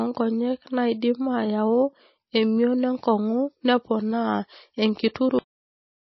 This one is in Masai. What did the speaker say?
onkonyek naidim ayau emion enkongu nepoona enkituruk wangan.